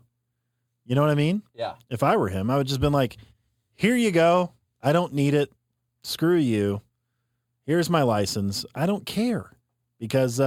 You know what I mean? Yeah. If I were him, I would just been like, Here you go. I don't need it. Screw you here's my license. I don't care because